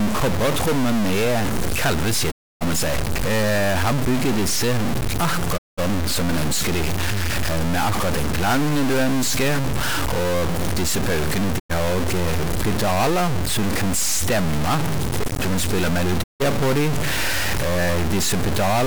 kobbertrommer med kalveskinn, kan man si. Eh, han bygger disse akkurat sånn som en ønsker de. Eh, med akkurat den klangen du ønsker. Og disse paukene de har òg eh, pedaler, så du kan stemme. Du kan spille melodier på dem. Eh, disse pedalene